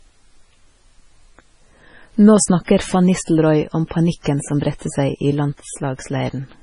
Nå snakker van Nistelrooy om panikken som bredte seg i landslagsleiren.